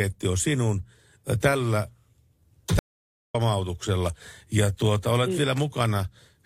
on sinun tällä, pamautuksella. Ja tuota, olet Kiitos. vielä mukana